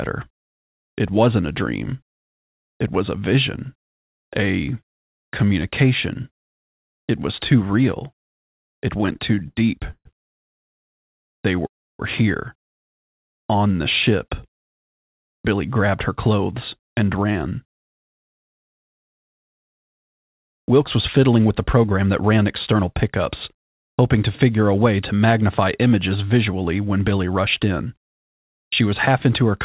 better. It wasn't a dream. It was a vision, a communication. It was too real. It went too deep. They were here, on the ship. Billie grabbed her clothes and ran. Wilks was fiddling with the program that ran external pickups, hoping to figure a way to magnify images visually when Billie rushed in. She was half into her